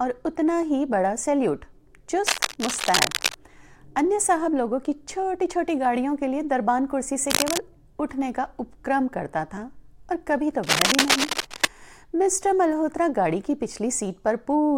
और उतना ही बड़ा सैल्यूट चुस्त मुस्तैद अन्य साहब लोगों की छोटी छोटी गाड़ियों के लिए दरबान कुर्सी से केवल उठने का उपक्रम करता था और कभी तो वह भी नहीं मिस्टर मल्होत्रा गाड़ी की पिछली सीट पर पूरे